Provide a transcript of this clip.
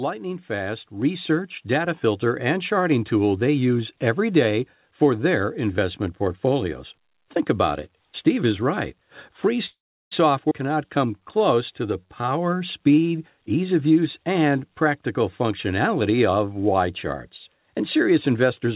lightning fast research, data filter, and charting tool they use every day for their investment portfolios. Think about it. Steve is right. Free software cannot come close to the power, speed, ease of use, and practical functionality of Y charts. And serious investors